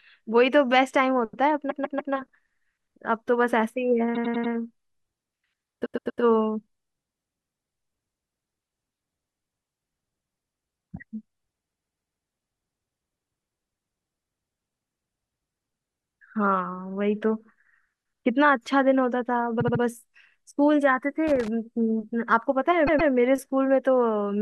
वही तो best time होता है अपना अब तो बस ऐसे ही है तो हाँ वही तो कितना अच्छा दिन होता था बस स्कूल जाते थे म, म, आपको पता है मेरे स्कूल में तो